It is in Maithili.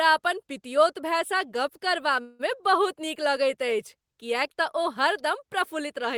अपन पितियौत भाईसँ गप करबामे बहुत नीक लगैत अछि किएक तऽ ओ हरदम प्रफुल्लित